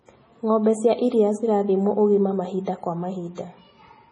Ngombe cia iria cirathimwo ũgima mahinda kwa mahinda.